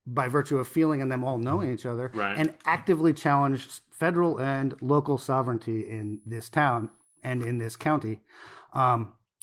by virtue of feeling and them all knowing each other, right. and actively challenge federal and local sovereignty in this town and in this county. Um,